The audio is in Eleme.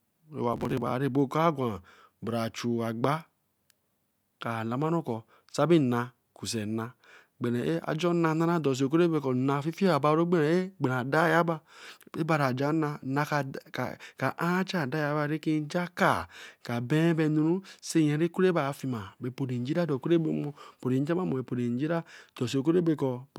wewabarenbo kra gwan a chu agba ka lamaru kor bae nna kusen nna gbere ayh, ajor nna beseponun nna ba fifie bra adati yaba ebara jan nna ba fifie bra adati yaba ebara jan nna ka ben be anuru, sienye ekure afima bo ngira opori jama. opori jama, opori njira bekor